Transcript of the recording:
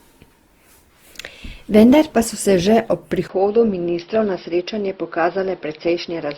Vendar pa so se že ob prihodu ministrov na srečanje pokazale precejšnje